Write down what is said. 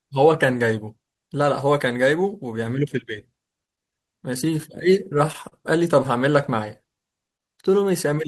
هو كان جايبه لا لا هو كان جايبه وبيعمله في البيت ماشي فايه راح قال لي طب هعمل لك معايا قلت له ماشي اعمل